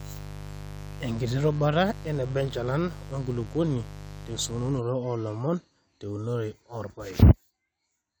enkiti rubata eneba enchalan oonkulupok te sotunoto oolomon teunore oorpaek